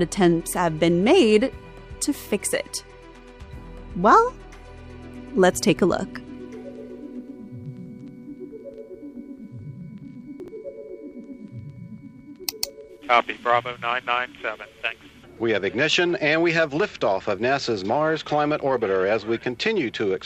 attempts have been made to fix it. Well, let's take a look. Copy, Bravo 997, thanks. We have ignition and we have liftoff of NASA's Mars Climate Orbiter as we continue to